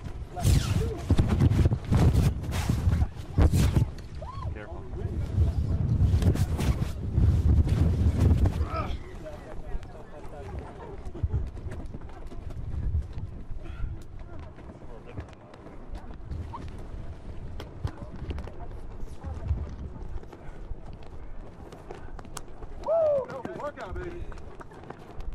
workout, baby.